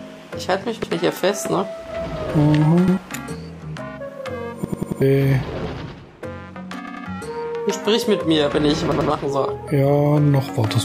Ich halte mich mal hier fest, ne? Mhm. Okay. Sprich mit mir, wenn ich was machen soll. Ja, noch wartest